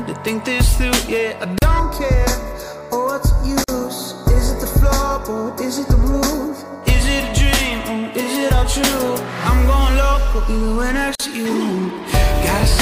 to think this through Yeah, I don't care Oh, what's the use? Is it the floorboard? Is it the roof? Is it a dream? Or is it all true? I'm going local, either when I see you Got a